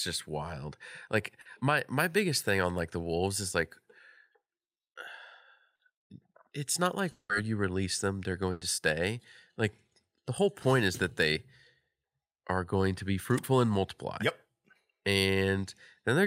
just wild. Like my my biggest thing on like the wolves is like it's not like where you release them, they're going to stay. Like the whole point is that they are going to be fruitful and multiply. Yep. And then they're